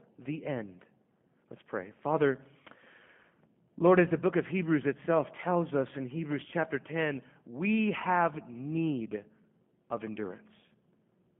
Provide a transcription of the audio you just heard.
the end. Let's pray. Father, Lord, as the book of Hebrews itself tells us in Hebrews chapter 10, we have need of endurance.